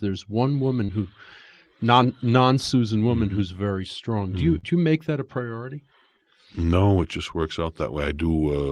there's one woman who, non non Susan woman, mm-hmm. who's very strong. Do you mm-hmm. do you make that a priority? No, it just works out that way. I do.